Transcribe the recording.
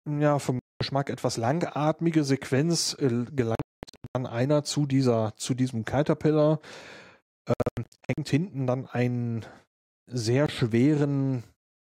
ja, für meinen Geschmack etwas langatmige Sequenz äh, gelangt dann einer zu dieser, zu diesem Caterpillar, ähm, hängt hinten dann einen sehr schweren